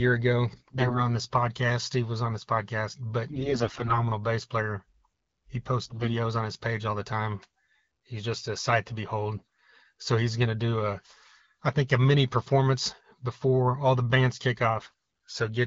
year ago. They were on this podcast. Steve was on this podcast, but he is a phenomenal bass player. He posts videos on his page all the time. He's just a sight to behold. So he's going to do a, I think, a mini performance before all the bands kick off. So get